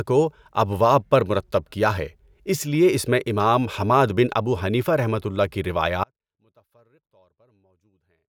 کو ابواب پر مرتب کیا ہے اس لئے اس میں امام حماد بن ابو حنیفہؒ کی روایات